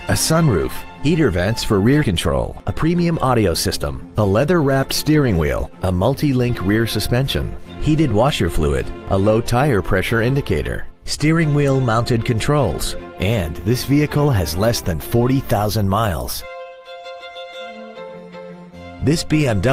a sunroof, heater vents for rear-seated control, a premium audio system, a leather-wrapped steering wheel, a multi-link rear suspension, heated washer fluid, a low tire pressure indicator, steering wheel mounted controls, and this vehicle has less than 40,000 miles. This BMW